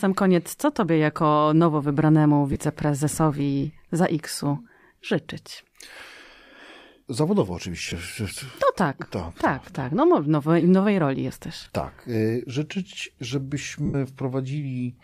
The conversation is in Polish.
sam koniec, co tobie jako nowo wybranemu wiceprezesowi ZAX-u życzyć? Zawodowo oczywiście. No tak, to, tak, tak. No w nowej, nowej roli jesteś. Tak. E, życzyć, żebyśmy wprowadzili